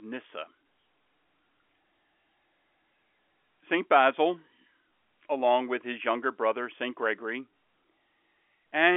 Nyssa. St. Basil, along with his younger brother, St. Gregory, and